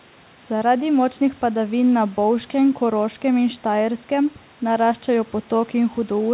Zaradi močnih padavin na Bovškem, Koroškem in Štajerskem naraščajo potoki in